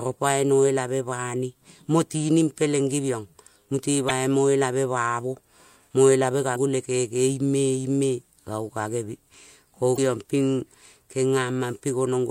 oro pai noal elabe ba ne, mo tining peleng gebiong, mute bai mo elabe ba mo. Moelabe gal ngo le keke ing me ing me-e kango nga nge me. Ko ngo kengiong ping keng nga mampe ngonong.